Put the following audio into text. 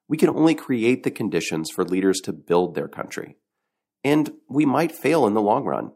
We can only create the conditions for leaders to build their country. And we might fail in the long run.